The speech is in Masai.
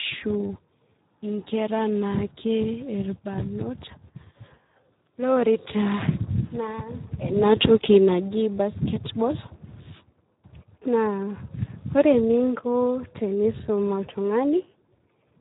ashu inkera naake itbarnot loarota na enatoki naji basketball na ore eninko tenisum oltungani